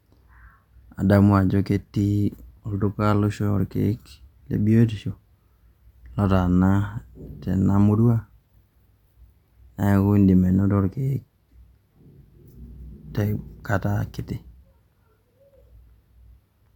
Adamu ajo ketii olduka loishoyo irkeek le biotisho otaana tena murrua, neeku indim ainoto irkeek tenkata kiti.